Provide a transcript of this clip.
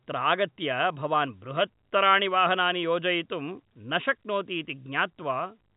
अत्र आगत्य भवान् बृहत्तराणि वाहनानि योजयितुं न शक्नोति इति ज्ञात्वा